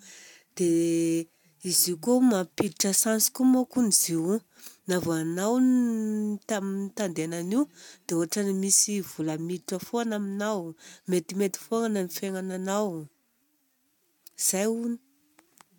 Dia izy io koa mampiditra chance koa manko hono izy io. Na vao anao mitandena an'io dia ohatra misy vola miditra foana aminao, metimety foana ny fiaignananao, izay hono.